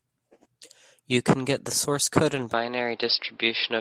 You can get the source code and binary distribution of the